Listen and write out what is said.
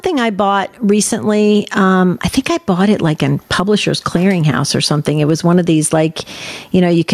I bought recently. Um, I think I bought it like in Publishers Clearinghouse or something. It was one of these like, you know, you could